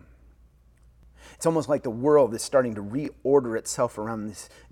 It's almost like the world is starting to reorder itself around this